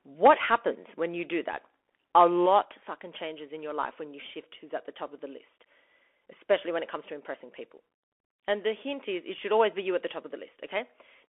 What happens when you do that? A lot fucking changes in your life when you shift who's at the top of the list, especially when it comes to impressing people. And the hint is it should always be you at the top of the list, okay?